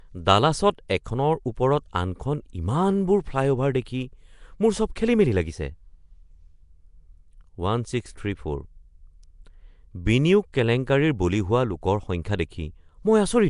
ডালাছত এখনৰ ওপৰত আনখন ইমানবোৰ ফ্লাইঅ’ভাৰ দেখি মোৰ চব খেলিমেলি লাগিছে।